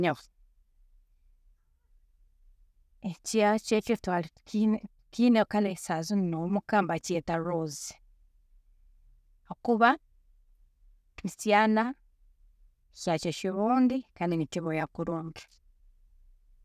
ekyaakyo eki twaari tukiine, tukiine kare saaha zinu n'omuka bakyeeta Rose, hakuba tikyaana, kyaakyo kirungi kandi nikiboya kulungi,